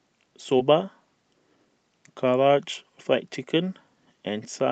Soba Karaage Fried Chicken and Saag